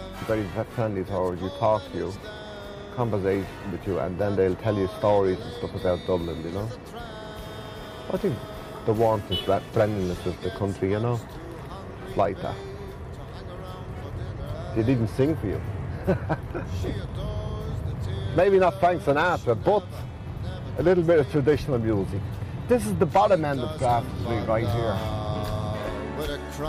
Very friendly towards you, talk to you, conversate with you, and then they'll tell you stories and stuff about Dublin, you know. I think the warmth and friendliness of the country, you know, like that. They didn't sing for you. Maybe not an Sinatra, but a little bit of traditional music. This is the bottom end of graphically right here. With a